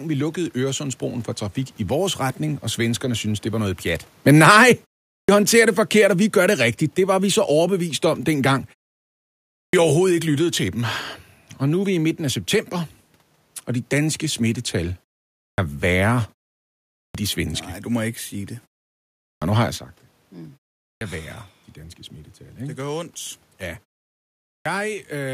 vi lukkede Øresundsbroen for trafik i vores retning, og svenskerne syntes, det var noget pjat. Men nej, håndterer det forkert, og vi gør det rigtigt. Det var vi så overbevist om dengang, vi overhovedet ikke lyttede til dem. Og nu er vi i midten af september, og de danske smittetal er værre end de svenske. Nej, du må ikke sige det. Nej, nu har jeg sagt det. Mm. er værre, de danske smittetal. Ikke? Det gør ondt. Ja. Jeg øh,